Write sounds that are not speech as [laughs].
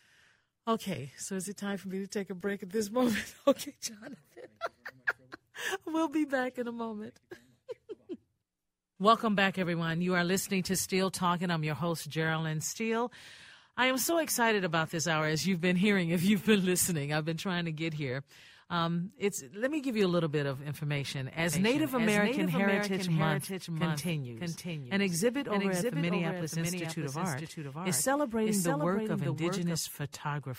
Okay, so is it time for me to take a break at this [laughs] moment? Okay, Jonathan. [laughs] we'll be back in a moment. Welcome back, everyone. You are listening to Steele Talking. I'm your host, Geraldine Steele. I am so excited about this hour, as you've been hearing, if you've been listening. I've been trying to get here. Um, it's let me give you a little bit of information. As Native American Heritage Month continues, an exhibit over at the Minneapolis Institute of Art is celebrating the work of indigenous photographers.